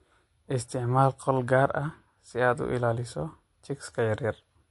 Isticmaal qol gaar ah si aad u ilaaliso chicks yar yar.